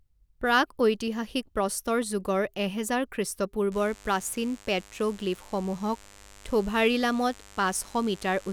প্ৰাক ঐতিহাসিক প্ৰস্তৰ যুগৰ এহেজাৰ খৃষ্টপূৰ্বৰ প্ৰাচীন পেট্ৰ'গ্লিফসমূহক থোভাৰিমালাত পাঁচ শ মিটাৰ